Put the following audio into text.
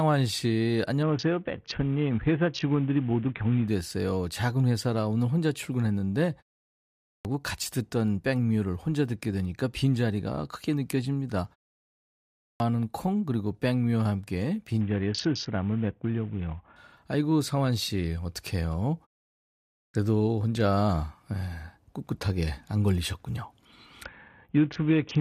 씨, 안녕하세요. 백천님, 회사 직원들이 모두 격리됐어요. 작은 회사라 오늘 혼자 출근했는데, 같이 듣던 백뮤를 혼자 듣게 되니까 빈자리가 크게 느껴집니다. 좋아하는 콩, 그리고 백뮤와 함께 빈자리의 쓸쓸함을 메꾸려고요. 아이고, 상환 씨, 어떡해요. 그래도 혼자, 에. 예, 꿋꿋하게 안 걸리셨군요. 유튜브에